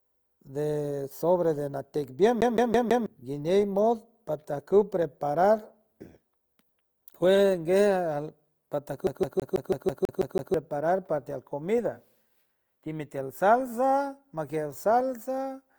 de sobre de natiek umbiem guiñiemb mo pata ku preparar jue gue alpata kuk prepara patial comida y mitiel salsa, makiel salsa,